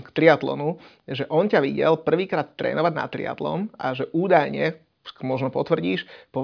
k triatlonu, že on ťa videl prvýkrát trénovať na triatlon a že údajne možno potvrdíš,